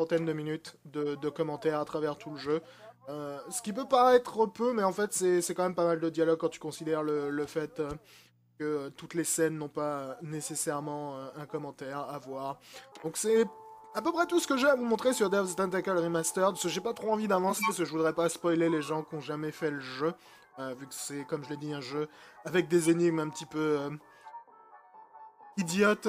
trentaine de minutes de, commentaires à travers tout le jeu. ce qui peut paraître peu, mais en fait, c'est quand même pas mal de dialogue quand tu considères le, fait que toutes les scènes n'ont pas nécessairement un commentaire à voir. Donc c'est à peu près tout ce que j'ai à vous montrer sur Devil's Tentacle Remastered, parce j'ai pas trop envie d'avancer, je voudrais pas spoiler les gens qui ont jamais fait le jeu, euh, vu que c'est, comme je l'ai dit, un jeu avec des énigmes un petit peu euh, idiotes,